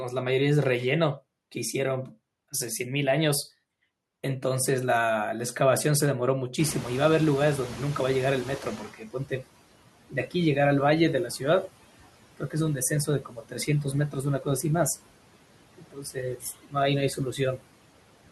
Entonces, la mayoría es relleno que hicieron hace 100.000 años. Entonces, la, la excavación se demoró muchísimo. Y va a haber lugares donde nunca va a llegar el metro. Porque ponte, de aquí llegar al valle de la ciudad, creo que es un descenso de como 300 metros, una cosa así más. Entonces, no, ahí no hay solución.